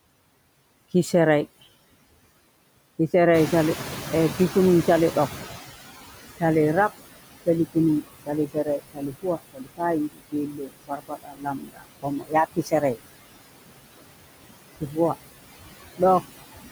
kịsẹrẹị, kịsẹrẹị salị kịkụnụn salị dọk, salị rab, salị kụnụn, salị sẹrẹị, salị pụwa, salị payịndị, pẹlọụ, parpaɗa lambɗa, kpọmọ, yaag kị sẹrẹị, kị pụwa, ɗọk